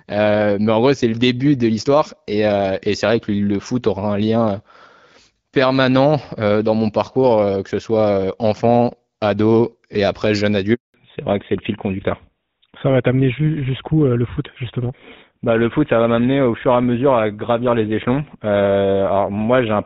mais en gros c'est le début de l'histoire et, et c'est vrai que le foot aura un lien permanent dans mon parcours que ce soit enfant ado et après jeune adulte c'est vrai que c'est le fil conducteur ça va t'amener jusqu'où le foot, justement bah, le foot, ça va m'amener au fur et à mesure à gravir les échelons. Euh, alors moi, j'ai un